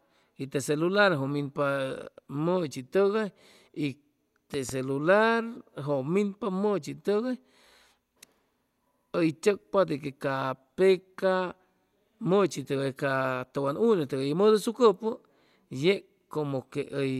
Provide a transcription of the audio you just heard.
y te celularjʉ minpa mʉchi tʉgay y te celularjʉ minpa mʉchitʉgay hʉy tzʉcpa de que ca peca mʉchi tʉgay catʉwan une tʉgay hʉy mʉdʉsuccʉpʉ yeg como quey